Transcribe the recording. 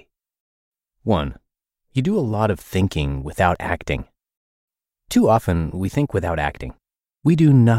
1. You do a lot of thinking without acting. Too often, we think without acting. We do nothing